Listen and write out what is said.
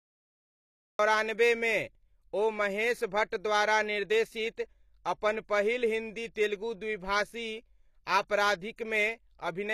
चौरानबेमे, ओ महेश भट्ट द्वारा निर्देशित अपन पहिल हिन्दी तेलुगु द्विभाषी आपराधिकमे अभिनय